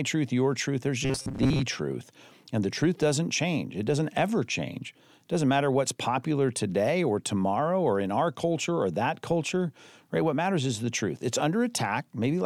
truth, your truth. There's just the truth. And the truth doesn't change. It doesn't ever change. It doesn't matter what's popular today or tomorrow or in our culture or that culture, right? What matters is the truth. It's under attack, maybe